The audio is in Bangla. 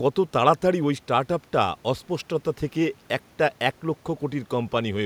কত তাড়াতাড়ি ওই স্টার্টআপটা অস্পষ্টতা থেকে একটা এক লক্ষ কোটির কোম্পানি হয়ে